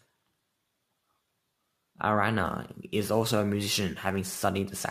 Arana is also a musician, having studied the